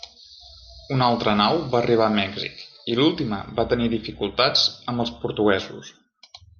Una altra nau va arribar a Mèxic i l'última va tenir dificultats amb els portuguesos.